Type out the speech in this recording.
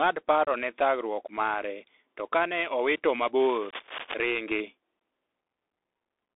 ong'ad paro ne thagruok mare to kane owito mabor Ringi,